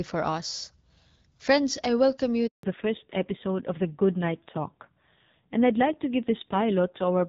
for us. Friends, I welcome you the first episode of the Good Night Talk, and I'd like to give this pilot to our